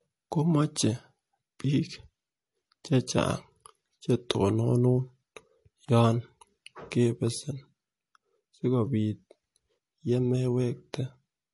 komoche bik chechang chetononu yon kebesem sikopit yemewekte